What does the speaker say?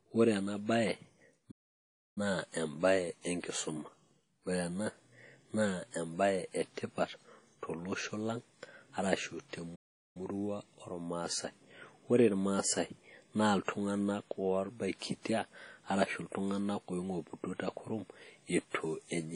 ore ena bae naa ebae enkisuma, ore ena naa ebae etipat tolosho lang' arashu temurua ormaasae. ore irmaasae na iltunganak, oibakitia, arashu iltungan otobiko te kurum, eitu ejing